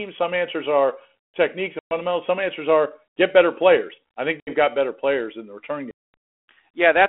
some answers are techniques and fundamentals, some answers are get better players. I think got better players in the return yeah, that's